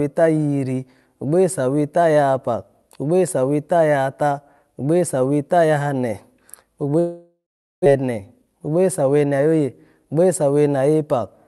ayihiri, gbogbo oye saweta ayahapa, gbogbo oye saweta ayahata, gbogbo oye saweta ayahane, gbogbo sawene, gbogbo oye sawene, gbogbo oye sawene ayoye, gbogbo oye sawene ayepa,